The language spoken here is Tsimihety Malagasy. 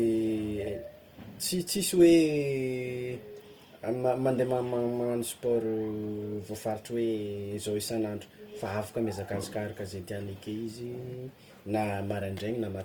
de tsy tsisy hoe ah ma- ma- mande ma- ma- magnagno sport voafaritry hoe zao isan'andro, fa afaka miazakazaka araka ze tiagny ake izy na maraindraigny na